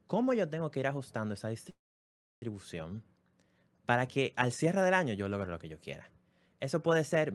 ¿cómo yo tengo que ir ajustando esa distribución para que al cierre del año yo logre lo que yo quiera? Eso puede ser,